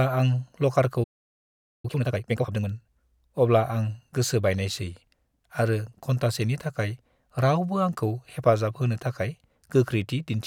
आं लकारखौ खेवनो थाखाय बेंकआव हाबदोंमोन, अब्ला आं गोसो बायनायसै आरो घन्टासेनि थाखाय रावबो आंखौ हेफाजाब होनो थाखाय गोख्रैथि